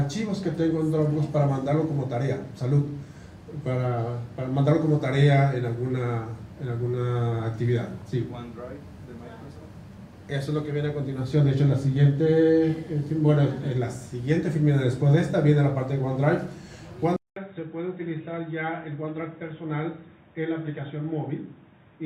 archivos que tengo en Dropbox para mandarlo como tarea, salud, para, para mandarlo como tarea en alguna, en alguna actividad. Sí. OneDrive. Eso es lo que viene a continuación. De hecho, en la siguiente, bueno, en la siguiente filmina después de esta viene la parte de OneDrive OneDrive se puede utilizar ya el OneDrive personal en la aplicación móvil y lo que